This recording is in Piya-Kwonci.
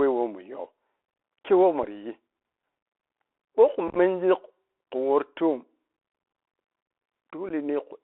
wawo weh mun yoju kei weh mari yii ɓou khui menji khu wori toom dole ne khe